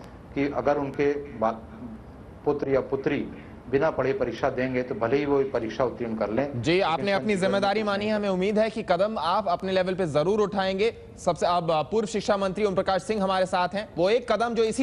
कि अगर उनके पुत्र या पुत्री बिना पढ़े परीक्षा देंगे तो भले ही वो परीक्षा उत्तीर्ण कर लें जी आपने अपनी जिम्मेदारी मानी है हमें उम्मीद है कि कदम आप अपने लेवल पे जरूर उठाएंगे सबसे अब पूर्व शिक्षा मंत्री ओम प्रकाश सिंह हमारे साथ हैं वो एक कदम जो इसी